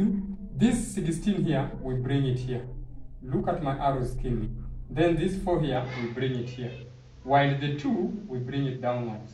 do? This 16 here, we bring it here. Look at my arrow keenly. Then this 4 here, we bring it here. While the two, we bring it downwards.